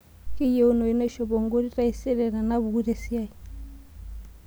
keyieunoyu naishop ogoti taisere tenapuku tesiai